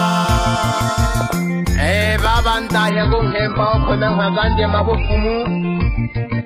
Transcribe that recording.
Eh baba ntahya kunghemba okhona nhwakandi yamavufumu